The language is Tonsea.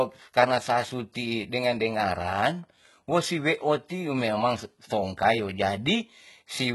karena si asu ti dengar dengaran wo si weo ti memang songkai jadi si